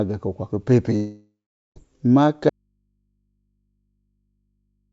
gə ka kwakə pepeye makat